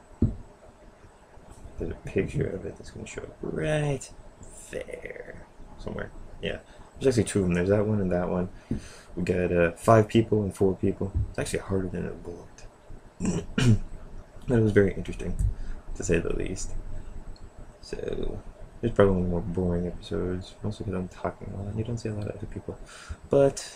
There's a picture of it that's going to show up right there somewhere. Yeah, there's actually two of them. There's that one and that one. We got uh, five people and four people. It's actually harder than it looked. That was very interesting, to say the least. So, there's probably more boring episodes, mostly because I'm talking a lot. You don't see a lot of other people. But,